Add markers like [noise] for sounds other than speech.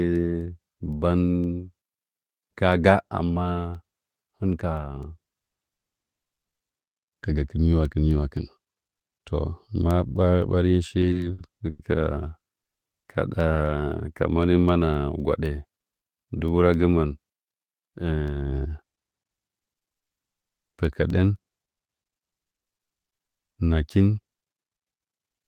ban ka ga amma hɨn ka gɚkɨn nyiwakiu nyiwakin to ma ba ɓariye shi ka moni mana gwaɗɚ dɨ wuragɨmɚm [hesitation] pɚkɚdɚn nakin